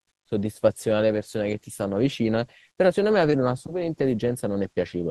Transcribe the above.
soddisfazione alle persone che ti stanno vicine. Però secondo me avere una super intelligenza non è piacevole,